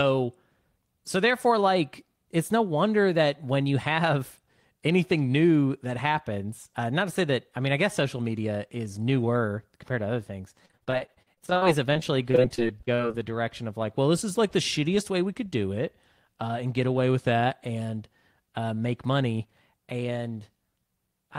so so therefore, like, it's no wonder that when you have anything new that happens, uh, not to say that I mean, I guess social media is newer compared to other things, but it's always eventually going to go the direction of like, well, this is like the shittiest way we could do it uh, and get away with that, and uh, make money. And I